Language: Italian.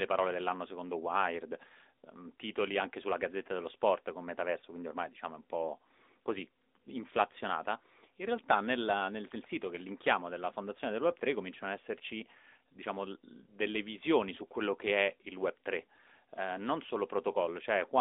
parole dell'anno secondo Wired, mm, titoli anche sulla Gazzetta dello Sport con metaverso, quindi ormai diciamo è un po' così, inflazionata. In realtà nella, nel, nel, sito che linkiamo della fondazione del Web3 cominciano ad esserci diciamo, delle visioni su quello che è il Web3. Eh, non solo protocollo, cioè Juan